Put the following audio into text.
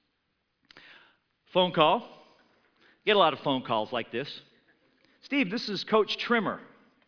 Phone call. Get a lot of phone calls like this. Steve, this is Coach Trimmer.